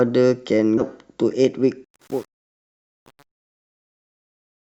father can up to eight weeks work within their baby's first year